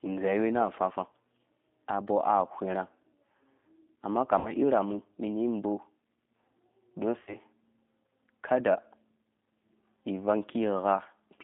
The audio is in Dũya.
idzeiwe nga afafa abɔɔ awhii rang amma kama irha mum mini mbɔ don use kada ivang ki gha